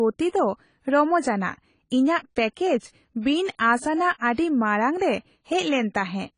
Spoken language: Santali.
ᱜᱚᱛᱤ ᱫᱚ ᱨᱚᱢᱚᱡᱟᱱᱟᱜ ᱾ ᱤᱧᱟᱹᱜ ᱯᱮᱠᱮᱡᱽ ᱵᱤᱱ ᱟᱸᱥ ᱟᱱᱟᱜ ᱟᱹᱰᱤ ᱢᱟᱲᱟᱝ ᱨᱮ ᱦᱮᱡ ᱞᱮᱱ ᱛᱟᱦᱮᱸ ᱾